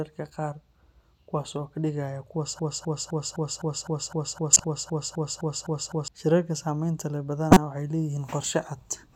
shirarka qaar, kuwaasoo ka dhiga kuwo Shirarka saameynta leh badanaa waxay leeyihiin qorshe cad,